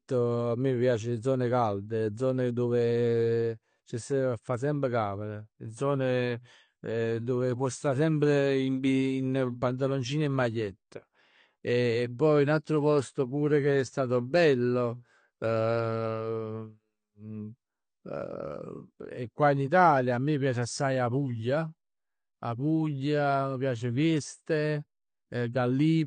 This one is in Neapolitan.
detto, a me m' piacen 'e zone calde, zone dove c' sta che fa semp caver, zone dove può sta sempre in piedi, in pantaloncini e maglietta. Poi un altro posto che pure è stato bello qua in Italia. A me mi piace assaje 'a Puglia, 'a Puglia, mi piace Vieste, Gallipoli.